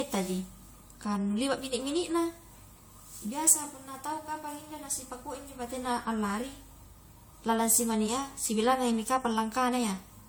nibetaji, kah nu liba mini-minina, biasa punna tau kapang injo na sipakua injo batena alari lalang si meni a sibilangangmi kapang langkahna iya,